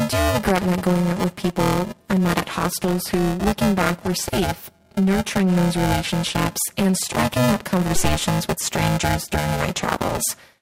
do regret not going out with people I met at hostels who, looking back, were safe nurturing those relationships, and striking up conversations with strangers during my travels.